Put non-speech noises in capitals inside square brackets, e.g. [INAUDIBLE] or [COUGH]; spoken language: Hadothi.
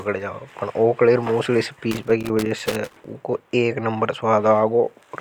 [UNINTELLIGIBLE] एक नंबर स्वाद आगो ओर